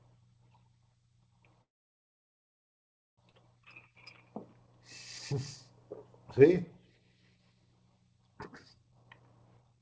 Sí,